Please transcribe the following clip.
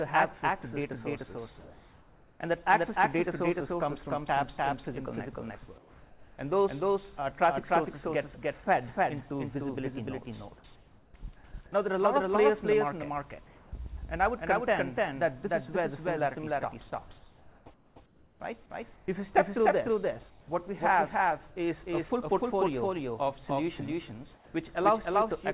to have access to data sources. And that access to data sources comes from taps in physical networks. And those uh, traffic sources get fed into visibility nodes. Now, there are a lot of players in the market, and I would contend that this is where the similarity stops. Right? If you step through this, what we have is a full portfolio of solutions which allows you to